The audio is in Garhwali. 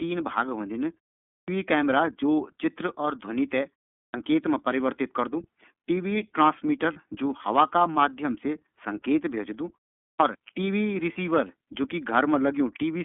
तीन भाग होदिन, टीवी कैमरा जु चित्र और ध्वनि ते संकेत मा परिवर्तित करदु टीवी ट्रांसमीटर जु हवा का माध्यम से संकेत भेजदु और टीवी रिसीवर जु